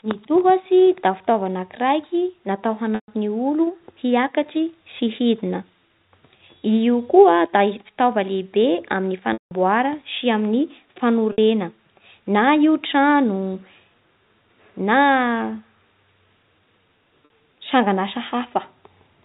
Ny tohatsy da fitaova anakiraika natao hanampy ny olo hiakatsy sy hidina. I io koa da fitaova lehibe amin'ny fanamboara sy amin'ny fanorena, na io trano na sangan'asa hafa.